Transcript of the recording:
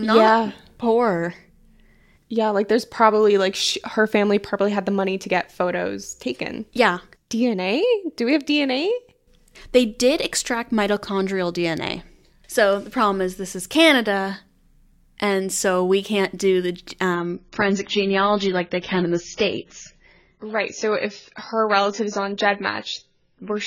not yeah. poor. Yeah, like there's probably like sh- her family probably had the money to get photos taken. Yeah. DNA? Do we have DNA? They did extract mitochondrial DNA. So the problem is, this is Canada, and so we can't do the um, forensic genealogy like they can in the States. Right. So if her relatives on GEDmatch, we're